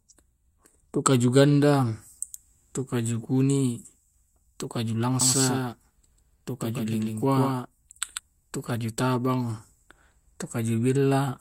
tukaju ganda, tu kaju uni, tu kaju langsa, tu kaju lengkua, tu kaju tabang. tu kaju gillang,